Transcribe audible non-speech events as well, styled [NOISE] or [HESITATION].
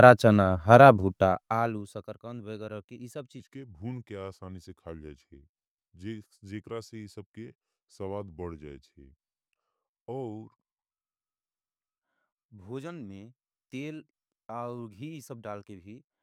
हरा चना, हरा भूटा, आलू, सकर, कंद वे गरर के इसब चीज के भून के आसानी से खाल जाएचे। जेकरा से इसब के सवाद बढ़ जाएचे। और [HESITATION] भूजन में तेल और घी इसब डाल के भी